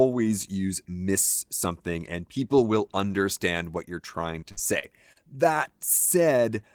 always use miss something and people will understand what you're trying to say. That said,